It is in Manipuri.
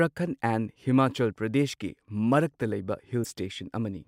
ꯎꯠꯇꯔꯈꯟꯗ ꯑꯦꯟ ꯍꯤꯃꯥꯆꯜ ꯄ꯭ꯔꯗꯦꯁꯀꯤ ꯃꯔꯛꯇ ꯂꯩꯕ ꯍꯤꯜ ꯁ꯭ꯇꯦꯁꯟ ꯑꯃꯅꯤ꯫